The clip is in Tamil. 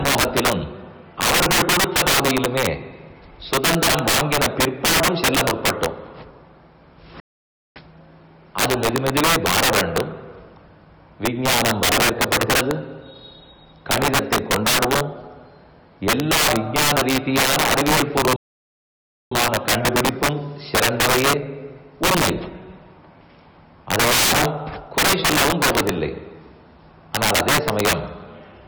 மோகத்திலும் அவர்கள் கொடுத்த பாதையிலுமே சுதந்திரம் வாங்கின பிற்பாடும் செல்ல முற்பட்டோம் அது மெதுமெதுவே மாற வேண்டும் விஞ்ஞானம் வரவேற்கப்படுகிறது கணிதத்தை கொண்டாடுவோம் எல்லா விஞ்ஞான ரீதியான அறிவியல் பூர்வமான கண்டுபிடிப்பும் சிறந்தவையே உண்மை அதை யாரும் குறை சொல்லவும் போவதில்லை ஆனால் அதே சமயம்